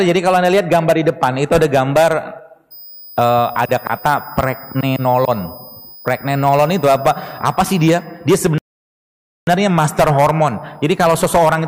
terjadi kalau Anda lihat gambar di depan itu ada gambar uh, ada kata pregnenolon. Pregnenolon itu apa? Apa sih dia? Dia sebenarnya master hormon. Jadi kalau seseorang